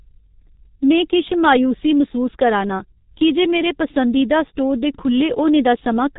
में किश मायूसी मसूस करा नां की जे मेरे पसंदीदा स्टोर दे खु'ल्ले होने दा समां